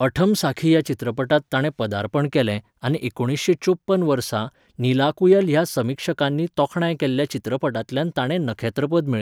'अठमसाखी' ह्या चित्रपटांत ताणें पदार्पण केलें आनी एकुणीसशें च्योपन वर्सा 'नीलाकुयल' ह्या समीक्षकांनी तोखणाय केल्ल्या चित्रपटांतल्यान ताणें नखेत्रपद मेळयलें.